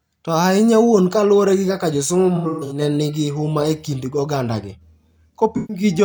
To ahinya wuon kaluwore gi kaka josomo molony ne nigi huma e kind ogandagi, kopimgi gi jo